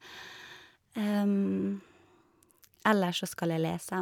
Ellers så skal jeg lese.